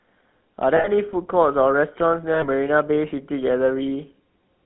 are there any food courts or restaurants near Marina Bay City Gallery